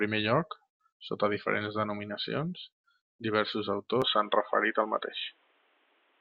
primer lloc, sota diferents denominacions, diversos autors s'han referit al mateix.